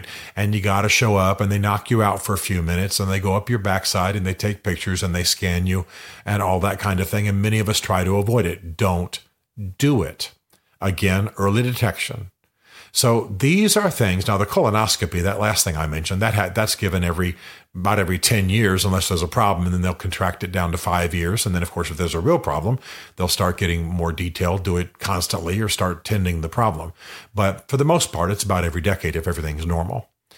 and you got to show up and they knock you out for a few minutes and they go up your backside and they take pictures and they scan you and all that kind of thing. And many of us try to avoid it. Don't do it. Again, early detection. So these are things. Now the colonoscopy, that last thing I mentioned, that that's given every about every 10 years unless there's a problem and then they'll contract it down to 5 years and then of course if there's a real problem, they'll start getting more detailed, do it constantly or start tending the problem. But for the most part it's about every decade if everything's normal.